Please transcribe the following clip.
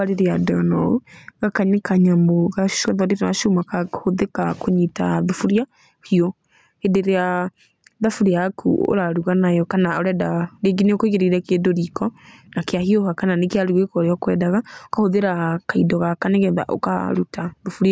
rĩrĩa ndona ũũ, gaka nĩ kanyamu gacongetwo gacuma ga kũhũthĩka kũnyita thuburia hiũ. Hĩndĩ ĩrĩa thaburia yaku ũraruga nayo, kana ũrenda, rĩngĩ nĩ ũkũigĩrĩire kĩndũ riko na kĩhiũha kana nĩ kĩarugĩka ũrĩa ũkwendaga ,ũkahũthĩra kaindo gaka nĩ getha ũkaruta thuburia